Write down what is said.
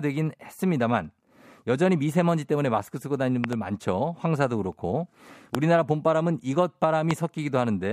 되긴 했습니다만 여전히 미세먼지 때문에 마스크 쓰고 다니는 분들 많죠. 황사도 그렇고. 우리나라 봄바람은 이것 바람이 섞이기도 하는데,